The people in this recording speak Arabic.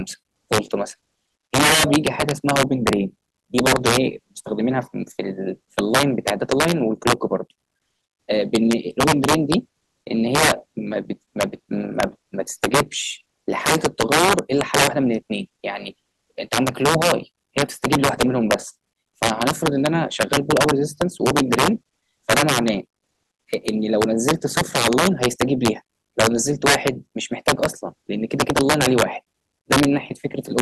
خمسة فولت مثلا هنا بقى بيجي حاجه اسمها اوبن درين دي برضه ايه مستخدمينها في في, ال- في اللاين بتاع الداتا لاين والكلوك برضه آه، بان الاوبن درين دي ان هي ما بت ما بت ما, بت ما تستجيبش لحاله التغير الا حاله واحده من الاثنين يعني انت عندك لو هاي هي بتستجيب لواحده منهم بس فهنفرض ان انا شغال بول اب ريزيستنس واوبن درين فده معناه ان لو نزلت صفر على اللاين هيستجيب ليها لو نزلت واحد مش محتاج اصلا لان كده كده اللاين عليه واحد ده من ناحيه فكره